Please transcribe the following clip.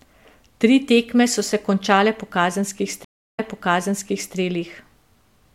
Tri tekme so se končale po kazenskih strelih.